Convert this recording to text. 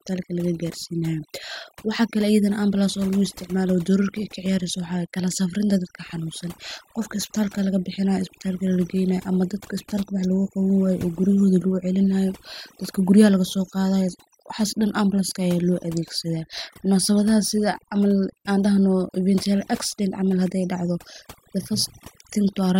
istabalka lagaa garsinayo waxa kale iyadana ambulance oo lagu isticmalayo dorarkaa eyka ciyareyso waxa kalaa safriinta dadkaa xanunsan qofka istabalka laga bixinayo istabal kalee la geynayoo ama dadka istabalka wax logaa qawani waye oo guryahoda lagu celinayo dadka guryaha laga soo qadayoo waxas dhaan ambalaska aya lo adegsadaa munasabadaha sida cml aan daahno fatal accident cml hadee dacdho the first thing to arrive